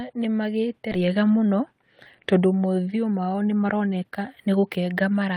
nĩ magĩte rĩega mũno, tondũ mothiũ mao nĩ maroneka nĩ gũkenga